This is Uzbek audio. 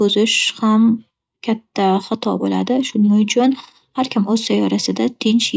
buzish ham katta xato bo'ladi, shuning uchun har kim o'z sayyorasida tinch